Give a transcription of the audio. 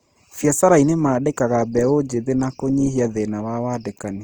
Biacarainĩ mandĩkaga mbeũ njĩthĩ na kũnyihia thĩna wa wandĩkani